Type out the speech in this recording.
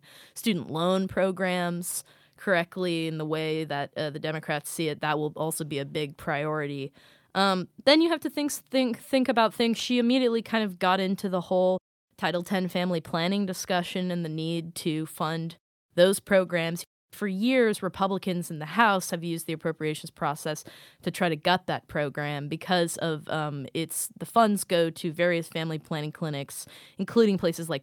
student loan programs correctly in the way that uh, the Democrats see it, that will also be a big priority. Um, then you have to think think think about things. She immediately kind of got into the whole Title X family planning discussion and the need to fund those programs. For years, Republicans in the House have used the appropriations process to try to gut that program because of um, its the funds go to various family planning clinics, including places like